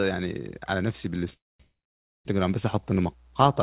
يعني على نفسي بالانستغرام بس احط انه مقاطع